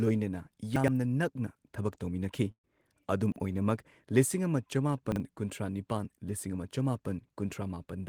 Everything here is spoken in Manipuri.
ꯂꯣꯏꯅꯅ ꯌꯥꯝꯅ ꯅꯛꯅ ꯊꯕꯛ ꯇꯧꯃꯤꯟꯅꯈꯤ, ꯑꯗꯨꯝ ꯑꯣꯏꯅꯃꯛ, ꯂꯤꯁꯤꯡ ꯑꯃ ꯆꯃꯥꯄꯟ ꯀꯨꯟꯊ꯭ꯔꯥ ꯅꯤꯄꯥꯟ ꯂꯤꯁꯤꯡ ꯑꯃ ꯆꯃꯥꯄꯟ ꯀꯨꯟꯊ꯭ꯔꯥ ꯃꯥꯄꯟꯗ